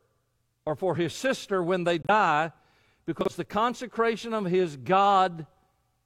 or for his sister when they die, because the consecration of his God